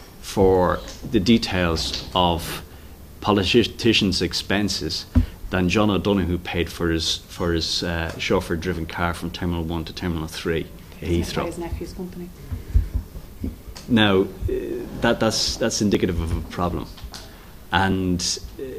for the details of politicians' expenses than John O'Donoghue paid for his for his uh, chauffeur-driven car from Terminal One to Terminal Three at Heathrow. His nephew's company. Now, uh, that that's that's indicative of a problem, and uh,